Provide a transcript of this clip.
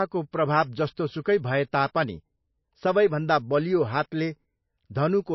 आँखाको प्रभाव जस्तोसुकै भए तापनि सबैभन्दा बलियो हातले धनुको